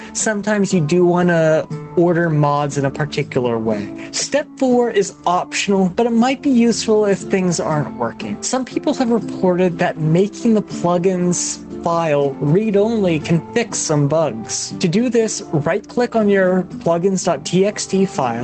sometimes you do wanna order mods in a particular way. Step 4 is optional, but it might be useful if things aren't working. Some people have reported that making the plugins file read-only can fix some bugs. To do this, right-click on your plugins.txt file,